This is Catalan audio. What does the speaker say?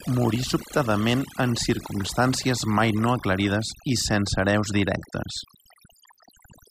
morí sobtadament en circumstàncies mai no aclarides i sense hereus directes.